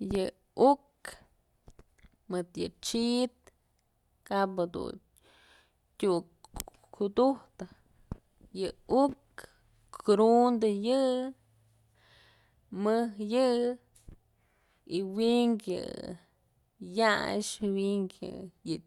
Yë uk mëd yë chid kap yëdun tyuk kudujtë yë ukë krundë yë mëj yë y wi'ink yë ya'axë wi'ink yë yë